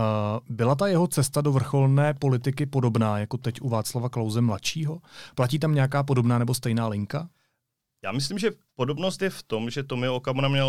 byla ta jeho cesta do vrcholné politiky podobná jako teď u Václava Klauze mladšího? Platí tam nějaká podobná nebo stejná linka? Já myslím, že podobnost je v tom, že Tomio Okamura měl